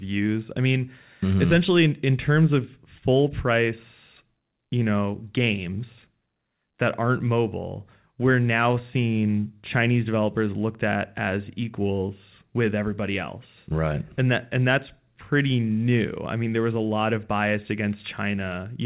reviews. I mean, mm-hmm. essentially in, in, terms of full price, you know, games that aren't mobile, we're now seeing Chinese developers looked at as equals with everybody else. Right. And that and that's pretty new. I mean, there was a lot of bias against China, you